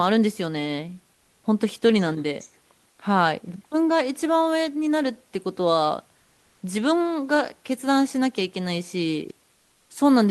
あるんですよね。ほんと一人なんで。はい。自分が一番上になるってことは、自分が決断しなきゃいけないし、そうなん